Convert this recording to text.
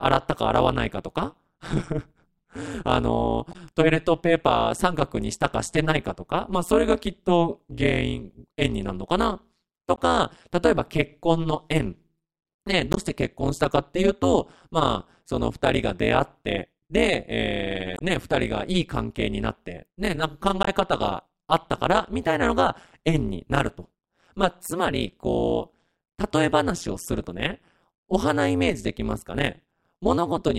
洗ったか洗わないかとか あのトイレットペーパー三角にしたかしてないかとか、まあ、それがきっと原因縁になるのかなとか例えば結婚の縁、ね、どうして結婚したかっていうとまあその2人が出会ってで、えーね、2人がいい関係になって、ね、なんか考え方があったからみたいなのが縁になると。まあ、つまりこう例え話をするとねお花イメージできますかね物事に